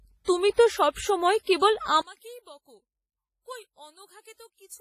তুমি তো সবসময় কেবল আমাকেই বকো, কই অনঘাকে তো কিছু